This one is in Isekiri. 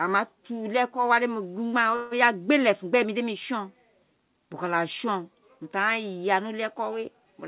ana tu uli e̱ko̱ wa, di emi gin gbe̱ aghan gbéè le̱fun di emi so̱n tan urum ti aya ni uli eko wé mo